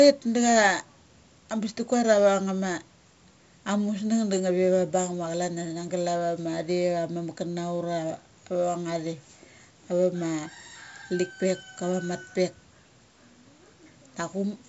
thet da cha ambes ti kuar a ambes ti tuar avangnge ma amusnung da nge ve va bung ma chalan a na gal ava mathere, ava mamuk kana ura ava ngnga there. Ava malik pek, ava mat pek dak umo,